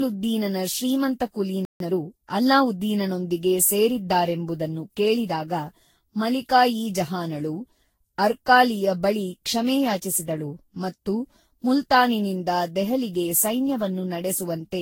ಜಲಾಲುದ್ದೀನನ ಶ್ರೀಮಂತಕುಲೀನರು ಅಲ್ಲಾವುದ್ದೀನನೊಂದಿಗೆ ಸೇರಿದ್ದಾರೆಂಬುದನ್ನು ಕೇಳಿದಾಗ ಮಲಿಕಾ-ಇ-ಜಹಾನಳು, ಅರ್ಕಾಲಿಯ ಬಳಿ ಕ್ಷಮೆ ಯಾಚಿಸಿದಳು ಮತ್ತು ಮುಲ್ತಾನಿನಿಂದ ದೆಹಲಿಗೆ ಸೈನ್ಯವನ್ನು ನಡೆಸುವಂತೆ